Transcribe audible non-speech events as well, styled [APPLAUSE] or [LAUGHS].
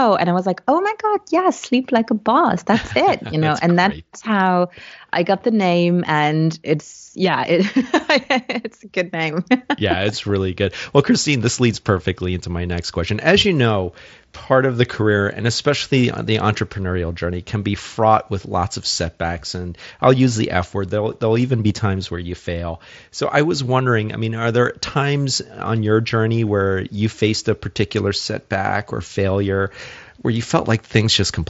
And I was like, Oh my God, yeah, sleep like a boss. That's it. [LAUGHS] You know, and great. that's how I got the name, and it's yeah, it, [LAUGHS] it's a good name. [LAUGHS] yeah, it's really good. Well, Christine, this leads perfectly into my next question. As you know, part of the career and especially the entrepreneurial journey can be fraught with lots of setbacks and i'll use the f word there'll, there'll even be times where you fail so i was wondering i mean are there times on your journey where you faced a particular setback or failure where you felt like things just